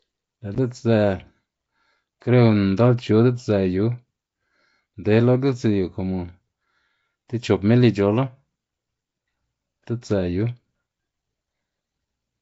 Lë' di'tsë kreo ndalc̲h̲o di'tsë yu nter lo gitslyu yu komo ti chop mil ic̲h̲olu, di'tsë yu.